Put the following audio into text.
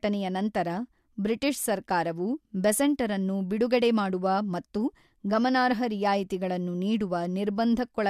ನಂತರ, ಬ್ರಿಟಿಷ್ ಸರ್ಕಾರವು ಬೆಸೆಂಟರನ್ನು ಬಿಡುಗಡೆ ಮಾಡುವ ಮತ್ತು ಗಮನಾರ್ಹ ರಿಯಾಯಿತಿಗಳನ್ನು ನೀಡುವ ನಿರ್ಬಂಧಕ್ಕೊಳಗಾಯಿತು.